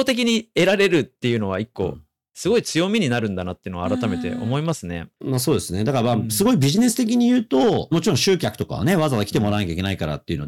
的に得られるっていうのは一個すごい強みになるんだなっていうのは改めて思いますね。まあそうですね。だからまあすごいビジネス的に言うと、もちろん集客とかはね、わざわざ来てもらわなきゃいけないからっていうの